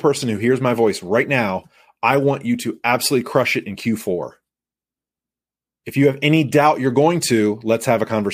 person who hears my voice right now I want you to absolutely crush it in Q4. If you have any doubt you're going to, let's have a